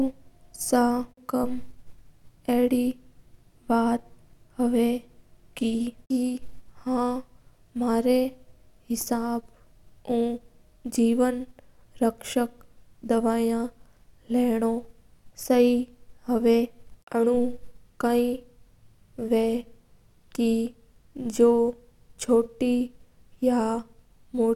सा हुकूम केय हव का जीवन रक्षा वास्ता दवाई लाव नो भोत जरूरी हवा है क्यूं के छोटी